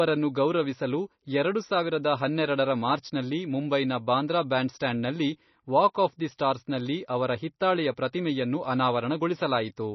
ಅವರನ್ನು ಗೌರವಿಸಲು, ಎರಡು ಸಾವಿರದ ಹನ್ನೆರೆಡರ ಮಾರ್ಚ್ನಲ್ಲಿ ಮುಂಬೈನ ಬಾಂದ್ರಾ ಬ್ಯಾಂಡ್ಸ್ಟ್ಯಾಂಡ್ನಲ್ಲಿ ವಾಕ್ ಆಫ್ ದಿ ಸ್ಟಾರ್ಸ್ನಲ್ಲಿ ಅವರ ಹಿತ್ತಾಳೆಯ ಪ್ರತಿಮೆಯನ್ನು ಅನಾವರಣಗೊಳಿಸಲಾಯಿತು.